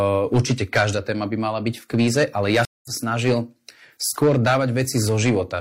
o, určite každá téma by mala byť v kvíze, ale ja snažil skôr dávať veci zo života,